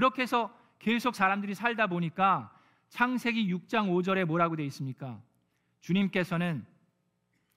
그렇게 해서 계속 사람들이 살다 보니까 창세기 6장 5절에 뭐라고 되어 있습니까? 주님께서는